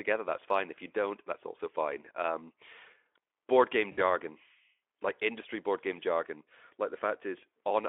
together, that's fine. If you don't, that's also fine. Um, board game jargon like industry board game jargon. Like the fact is, on